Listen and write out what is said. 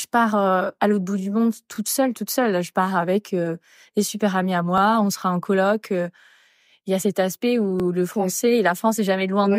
pars à l'autre bout du monde toute seule, toute seule. Je pars avec des super amis à moi, on sera en colloque. Il y a cet aspect où le français et la France est jamais loin de